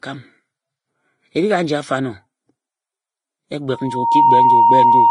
kam. Eri k agi afo ano e gbek nju, o ki gbe nju